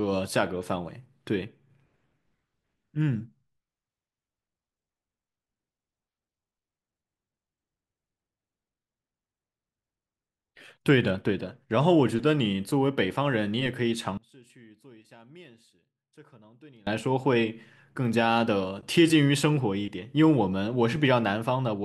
个价格范围。对，嗯。对的，对的。然后我觉得你作为北方人，你也可以尝试去做一下面食，这可能对你来说会更加的贴近于生活一点。因为我们我是比较南方的，我